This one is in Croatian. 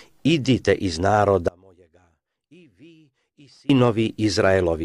idite iz naroda sinovi Izraelovi,